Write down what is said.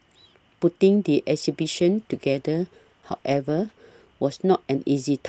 putting the exhibition together however was not an easy